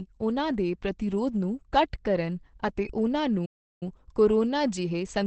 ਉਨ੍ਹਾਂ ਦੇ ਪ੍ਰਤੀਰੋਧ ਨੂੰ ਘੱਟ ਕਰਨ ਅਤੇ ਉਨ੍ਹਾਂ ਨੁੰ ਕੋਰੋਨਾ ਜਿਹੇ